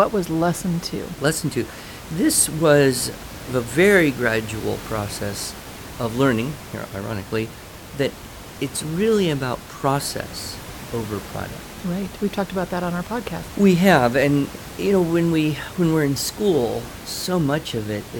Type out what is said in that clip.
was lesson two? Lesson two. This was a very gradual process of learning, here, ironically, that it's really about process over product. Right. We've talked about that on our podcast. We have. And, you know, when, we, when we're in school, so much of it is